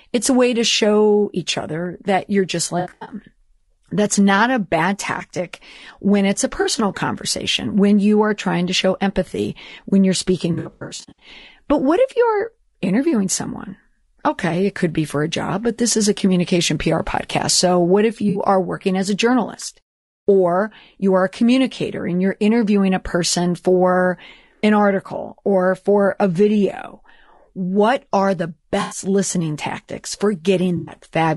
It's a way to show each other that you're just like them. That's not a bad tactic when it's a personal conversation, when you are trying to show empathy, when you're speaking to a person. But what if you're interviewing someone? Okay, it could be for a job, but this is a communication PR podcast. So what if you are working as a journalist or you are a communicator and you're interviewing a person for an article or for a video, what are the best listening tactics for getting that